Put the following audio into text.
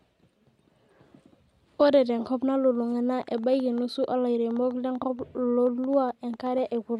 ore te nkop nalulung'a naa, ebaiki nusu oolairemok lenkop loolau enkare